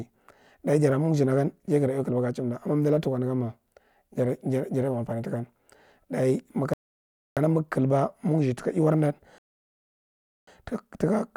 daye jara mourih dagan gata iya klba ga chinda ama unduk katuki negam ma, jata mo ampanetikan daye amakana kagu kiba monzihtika iyewar